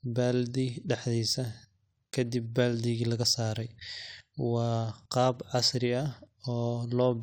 baaldi dhaxdiisa kadib baaldigi laga saare ,waa qaab casri ah oo loo